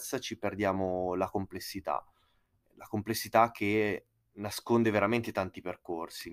ci perdiamo la complessità, la complessità che nasconde veramente tanti percorsi.